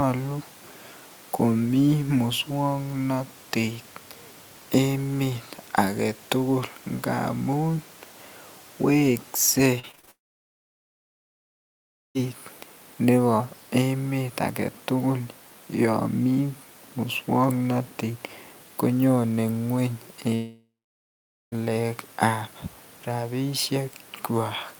komii muswoknotet emet agetugul ngamun wekse nebo emet agetugul yon mii muswoknotet konyone ngweny ng'alekab rapisiekwak.